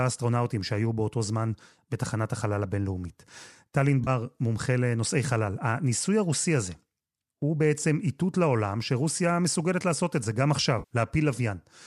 אסטרונאוטים שהיו באותו זמן בתחנת החלל הבינלאומית. טל ענבר, מומחה לנושאי חלל, הניסוי הרוסי הזה הוא בעצם איתות לעולם שרוסיה מסוגלת לעשות את זה גם עכשיו, להפיל לוויין.